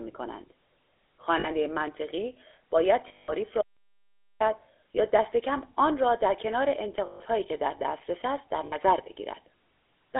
می کنند. خواننده منطقی باید تعاریف را بگیرد یا دست کم آن را در کنار انتقادهایی که در دسترس است در نظر بگیرد. به